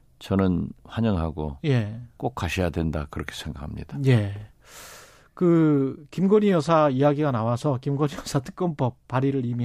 저는 환영하고 예. 꼭 가셔야 된다 그렇게 생각합니다. 예. 그 김건희 여사 이야기가 나와서 김건희 여사 특검법 발의를 이미